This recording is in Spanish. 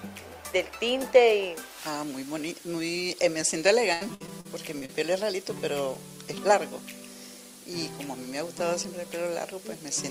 del tinte. Y... Ah, muy bonito, muy, eh, me siento elegante porque mi pelo es ralito pero es largo. Y como a mí me ha gustado siempre el pelo largo, pues me siento